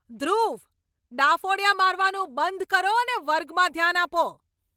ધ્રુવ, ડાફોડીયા મારવાનું બંધ કરો અને વર્ગમાં ધ્યાન આપો!